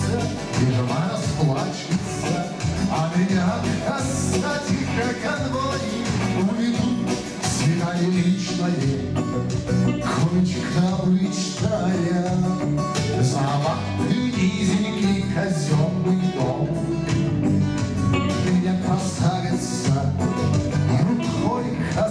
как конвой, уведут святая личная